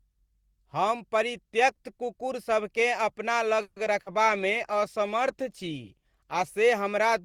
हम परित्यक्त कुकुरसभकेँ अपना लग रखबामे असमर्थ छी आ से हमरा